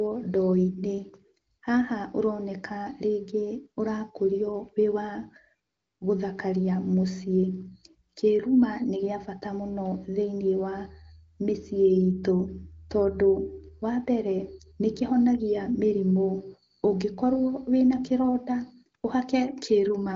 ndoo-inĩ, haha ũroneka rĩngĩ ũrakũrio ũrĩ wa gũthakaria mũciĩ. Kĩruma nĩ gĩa bata mũno thĩiniĩ wa mĩciĩ itũ, tondũ wambere, nĩkĩhonagia mĩrimũ. Ũngĩkorwo wĩna kĩronda, ũhake kĩruma,